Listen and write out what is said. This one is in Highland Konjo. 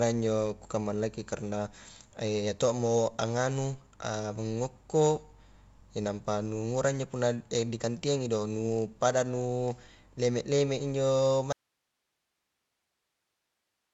iya injo kukamallakki karna iya to mo anganu angokko, nampa nu ngura injo punna dikantiangi do, nu pada nu leme-leme injo punna